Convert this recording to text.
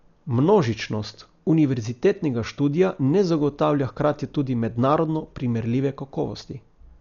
Množičnost univerzitetnega študija ne zagotavlja hkrati tudi mednarodno primerljive kakovosti.